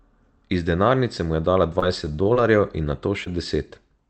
Iz denarnice mu je dala dvajset dolarjev in nato še deset.